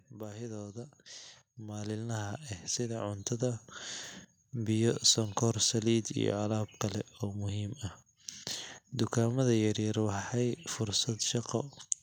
baahiyahooda maalinlaha ah sida cunto, biyo, sonkor, saliid iyo alaab kale oo muhiim ah. Dukaamada yaryar waxay fursad shaqo